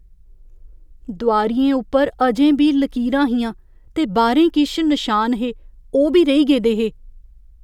दोआरियें उप्पर अजें बी लकीरां हियां, ते बाह्‌रें किश नशान हे ओह् बी रेही गेदे हे।